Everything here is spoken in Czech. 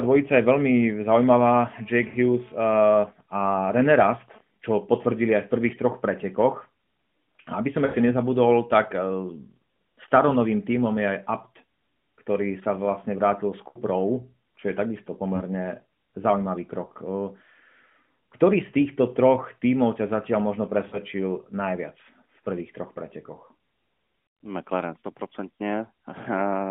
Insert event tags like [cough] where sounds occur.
dvojica je veľmi zaujímavá. Jake Hughes eh, a René Rast, čo potvrdili aj v prvých troch pretekoch. A aby som nezabudol, tak eh, staronovým týmom je aj Apt, ktorý sa vlastne vrátil s Kuprou, čo je takisto pomerne zaujímavý krok. Uh, Ktorý z týchto troch tímov ťa zatiaľ možno presvedčil najviac v prvých troch pretekoch? McLaren 100%. [laughs]